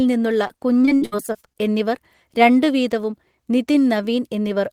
കുഞ്ഞൻ ജോസഫ് എന്നിവർ രണ്ടു വീതവും നിതിൻ നവീൻ എന്നിവർ